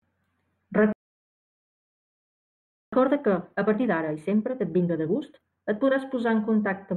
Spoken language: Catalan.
Recorda que, a partir d'ara i sempre que et vinga de gust, et podràs posar en contacte